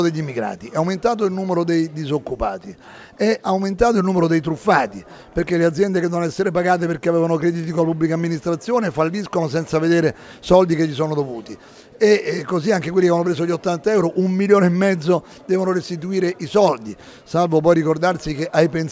degli immigrati, è aumentato il numero dei disoccupati, è aumentato il numero dei truffati, perché le aziende che devono essere pagate perché avevano crediti con la pubblica amministrazione falliscono senza vedere soldi che gli sono dovuti. E, e così anche quelli che hanno preso gli 80 euro, un milione e mezzo devono restituire i soldi, salvo poi ricordarsi che ai